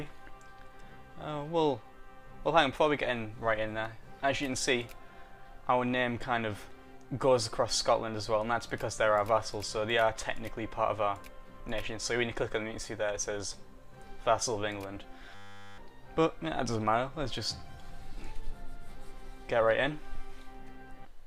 Uh, well, well hang on, before we get in right in there, as you can see, our name kind of goes across Scotland as well, and that's because they're our vassals, so they are technically part of our nation. So when you click on them, you can see there it says Vassal of England. But yeah, that doesn't matter, let's just get right in.